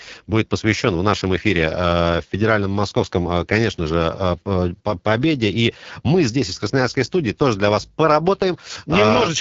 будет посвящен в нашем эфире в э, федеральном московском, э, конечно же, победе. И мы здесь из Красноярской студии тоже для вас поработаем. Немножечко